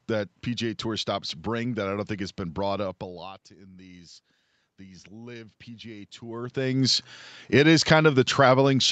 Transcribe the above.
that PGA Tour stops bring that I don't think has been brought up a lot in these these live PGA Tour things it is kind of the traveling